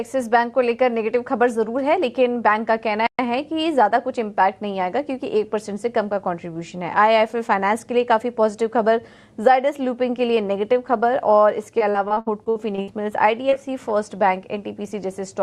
axis bank को लेकर negative खबर जरूर है लेकिन बैंक का कहना है कि ज़्यादा कुछ इम्पैक्ट नहीं आएगा क्योंकि एक परसेंट से कम का कंट्रीब्यूशन है आईआईएफएल फाइनेंस के लिए काफ़ी पॉजिटिव खबर जाइडस लूपिंग के लिए नेगेटिव खबर और इसके अलावा हुडको Phoenix mills I first bank एन जैसे